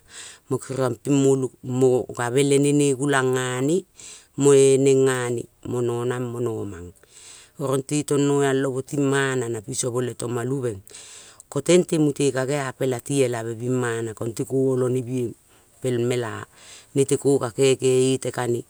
mo geong ping mo gavene le ne mo gulang nga ne mo ee neng nga ne mo nonang mo nomang mo nomang. oronte tong noal o mo ting mana na piso mo le tomulu meng. ko tente mute ka geapela ti elave bing mana konete ke olone pel mela. nete ko ke keke ete kane.